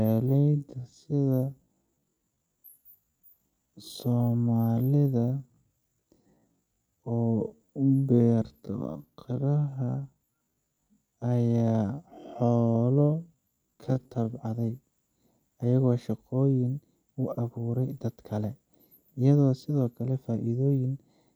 Beeralayda sida somaalida, oo beeratay qare iyo xoolo, ka tabcaday ayagoo shaqooyin u abuuray dad kale, iyadoo sidoo kale ka